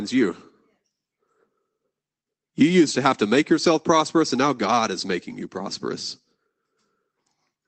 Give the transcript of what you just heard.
you. You used to have to make yourself prosperous, and now God is making you prosperous.